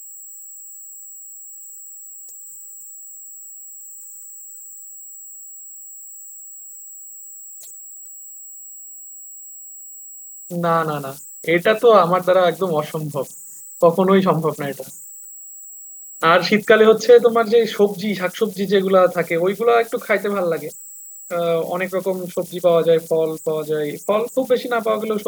না না না এটা তো আমার দ্বারা একদম অসম্ভব কখনোই সম্ভব না এটা আর শীতকালে হচ্ছে তোমার যে সবজি শাকসবজি যেগুলা থাকে ওইগুলা একটু খাইতে ভালো লাগে আহ, অনেক রকম সবজি পাওয়া যায় ফল পাওয়া যায় ফল খুব বেশি না পাওয়া গেলেও